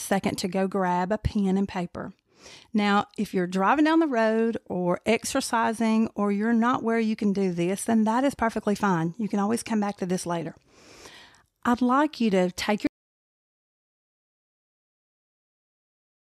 second to go grab a pen and paper. Now, if you're driving down the road or exercising or you're not where you can do this, then that is perfectly fine. You can always come back to this later. I'd like you to take your